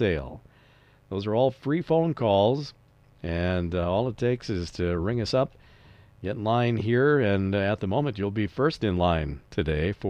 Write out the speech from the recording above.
sale, those are all free phone calls and uh, all it takes is to ring us up, get in line here, and uh, at the moment you'll be first in line today for